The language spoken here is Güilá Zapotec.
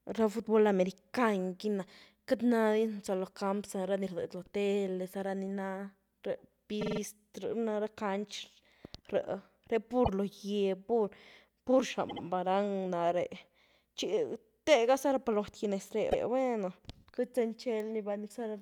ra fut bol american ghina, cat nadiny za loo camp, zara ni rdyd loo tele, za ra ni na pis try, na ara canchry, re’ pur loo gye, pur, pur zhan barang na’ re, chi, tega’za ra paloty gi nez ree, bueno, queet zany ghitchel nii va, nic za ra’